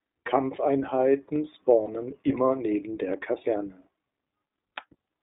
Kampfeinheiten spawnen immer neben der Kaserne.